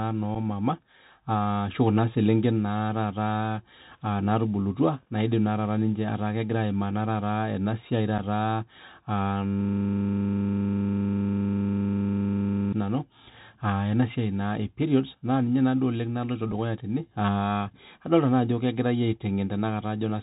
noo mama ashuu Kuna selenken naa taata naatubulutua naidim naa taata ninche negira naa taata ayimaa enasiai naa taata sinanu periods naaninye naa naloito dukuya tene aah adol nanu ajokegirai aitengen tanakata Ajo naa